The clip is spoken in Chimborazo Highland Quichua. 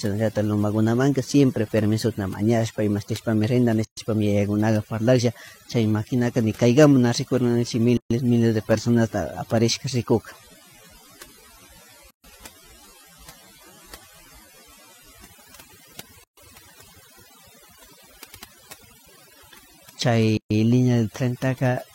chashnallatik lomakunamanka siempre permisota mañashpa imashitishpami rina nishpashkunaka yayakuna nishpakmi parlaklla chaymikana kaykama mana rikurinchin miles y miles de personasta aparishka rikuka. Silencio chay linea de trentaka